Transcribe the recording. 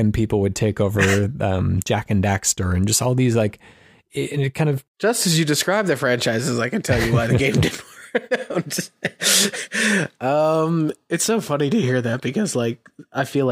people would take over um, Jak and Daxter and just all these like it, and it kind of just as you describe the franchises i can tell you why the game didn't work um it's so funny to hear that because like i feel